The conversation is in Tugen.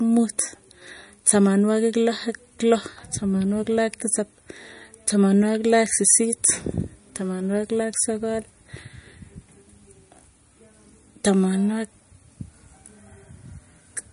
mut. tamanwagik loo ak tamanwagik loo ak tisap, tamanwagik loo ak sisit, tamanwagik loo ak sokol. tamanwagik